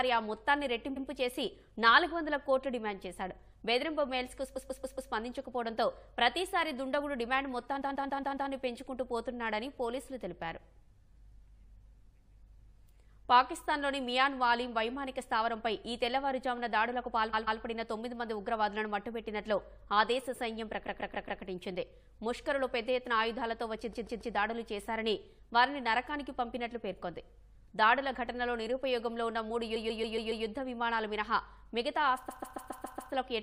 ఆ మొత్తాన్ని రెట్టింపు చేసి నాలుగు వందల కోట్లు డిమాండ్ చేశాడు బెదిరింపు కు స్పందించకపోవడంతో ప్రతిసారి దుండగుడు డిమాండ్ మొత్తాన్ని పెంచుకుంటూ పోతున్నాడని పోలీసులు తెలిపారు పాకిస్తాన్లోని మియాన్ వాలీం వైమానిక స్థావరంపై ఈ తెల్లవారుజామున దాడులకు పాల్పడిన తొమ్మిది మంది ఉగ్రవాదులను మట్టుపెట్టినట్లు ఆ దేశ సైన్యం ప్రకటించింది ముష్కరులు పెద్ద ఎత్తున ఆయుధాలతో వచ్చి దాడులు చేశారని వారిని నరకానికి పంపినట్లు పేర్కొంది దాడుల ఘటనలో నిరుపయోగంలో ఉన్న మూడు యుద్ధ విమానాలు మినహా మిగతా ఆస్తులకు